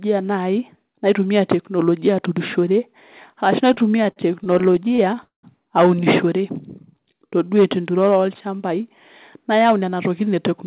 naaji naitumiya aunishore ashu naitumiya technologia aunishore tenturore oolchambai naayau nena tokitin e